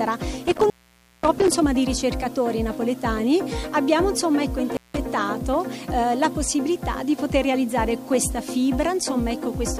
insomma di ricercatori napoletani abbiamo insomma ecco intercettato eh, la possibilità di poter realizzare questa fibra insomma ecco questo